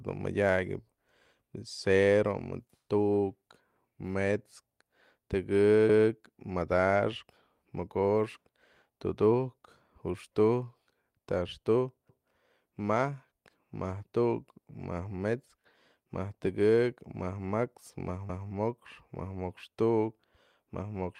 mëdyak cero, mët tu'uk, mets'kë, tëgëk, madaxkë, mogoxkë, tudujkë, juxtujkë, taxtujk, majkë, majk tu'uk, majk mets'kë, majk tëgëk, majk ma'ax, majk mo'ox, majk mo'ox tu'uk, majk mo'ox